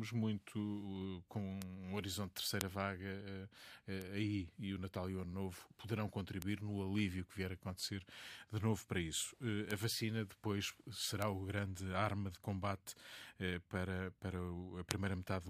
muito uh, com um horizonte de terceira vaga uh, uh, aí e o Natal e o Ano Novo poderão contribuir no alívio que vier a acontecer de novo para isso. a vacina depois será o grande arma de combate para, para a primeira metade